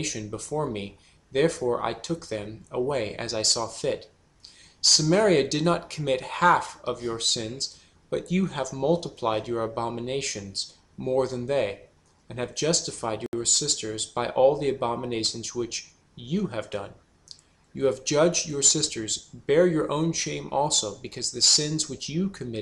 before me. Therefore I took them away as I saw fit. Samaria did not commit half of your sins, but you have multiplied your abominations more than they and have justified your sisters by all the abominations which you have done. You have judged your sisters, bear your own shame also, because the sins which you committed